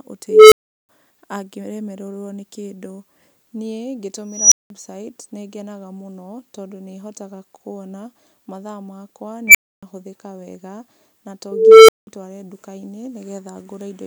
ũteithio angĩremererwo nĩ kĩndũ. Niĩ ngĩtũmĩra website nĩ ngenaga mũno tondũ nĩ hotaga kuona mathaa makwa nĩ marahũthĩka wega, na to ndĩtware nduka-inĩ nĩgetha ngũre indo